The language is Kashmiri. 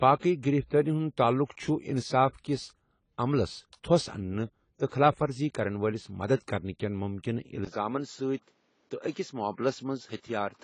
باقٕے گِرِفتٲرِین ہُنٛد تعلُق چُھ اِنصاف کِس عملس تھو٘س اننہٕ تہٕ خلاف ورزی كرن وٲلِس مَدد کرنہٕ کیٚن مُمکِنہٕ اِلزامن سۭتۍ، تہٕ أکِس معاملس منٛز ہتھیار